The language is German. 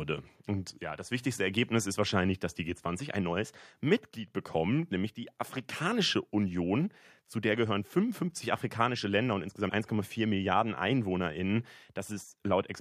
wurde. Und ja, das wichtigste Ergebnis ist wahrscheinlich, dass die G20 ein neues Mitglied bekommen, nämlich die Afrikanische Union. Zu der gehören 55 afrikanische Länder und insgesamt 1,4 Milliarden EinwohnerInnen. Das ist laut